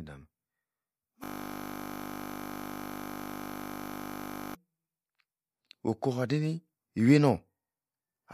ina-meh okor-hadeini, iweinor,